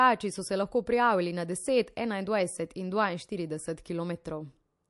tekači so se lahko prijavili na deset, enaindvajset in dvainštirideset kilometrov.